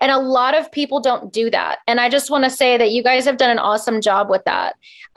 and a lot of people don't do that and i just want to say that you guys have done an awesome job with that